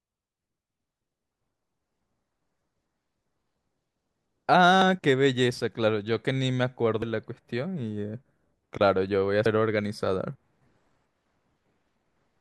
Ah, qué belleza, claro, yo que ni me acordaba de la cuestión y eh, claro, yo voy a ser organizador.